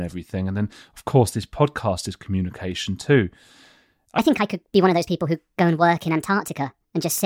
everything. And then, of course, this podcast is communication too. I think I could be one of those people who go and work in Antarctica and just sit